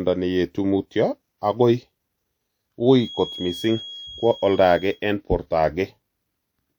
ne yetu mutyo agoi ui kot mising kwo oldage en porto age.